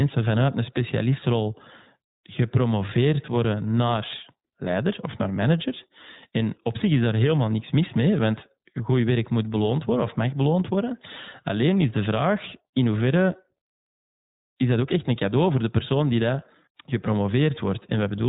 mensen vanuit een specialistrol gepromoveerd worden naar leider of naar manager. En op zich is daar helemaal niks mis mee, want goed werk moet beloond worden of mag beloond worden. Alleen is de vraag in hoeverre is dat ook echt een cadeau voor de persoon die dat gepromoveerd wordt. En wat bedoel